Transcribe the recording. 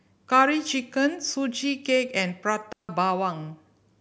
Curry Chicken Sugee Cake and Prata Bawang